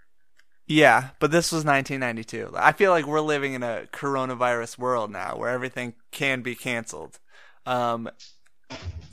Yeah, but this was 1992. I feel like we're living in a coronavirus world now where everything can be canceled. Um,